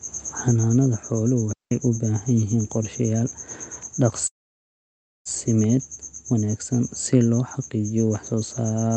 Xanaanada xooluhu waxay u baahan yihiin qorshayaal daaqsimeed wanaagsan si loo xaqiijiyo wax soo saar